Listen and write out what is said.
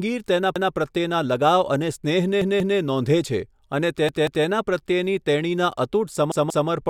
તેના પ્રત્યેના લગાવ અને સ્નેહને નોંધે છે અને તેના પ્રત્યેની તેણીના અતૂટ સમર્પણની